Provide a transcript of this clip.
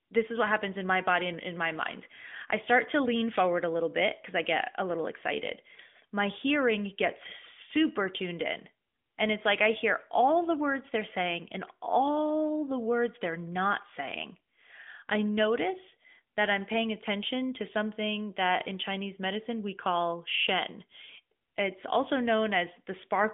this is what happens in my body and in my mind. I start to lean forward a little bit because I get a little excited. My hearing gets super tuned in. And it's like I hear all the words they're saying and all the words they're not saying. I notice that I'm paying attention to something that in Chinese medicine we call shen. It's also known as the sparkle